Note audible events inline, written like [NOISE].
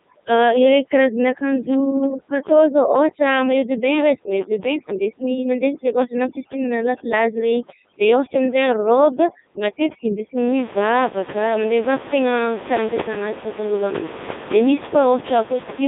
[NOISE] [HESITATION] Ireo karazan’akanjo fatô zaoo, ôhatra maillot de bain resiko, maillot de bain findesigny mande miseky ôhatrany amy piscine à la plazy re. De ôhatra aminje robe, matetiky andesigny mivavakà, mande mivavaka tegna tsara ampiasagna azy, fatôn’ôlo aminazy. De misy koà ôhatra costume